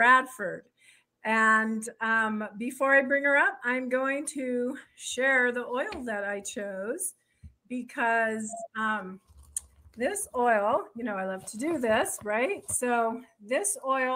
Bradford. And um, before I bring her up, I'm going to share the oil that I chose because um, this oil, you know, I love to do this, right? So this oil